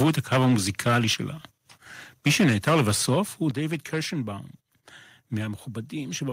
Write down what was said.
את הקו המוזיקלי שלה. מי שנעתר לבסוף הוא דייוויד קרשנבאום, מהמכובדים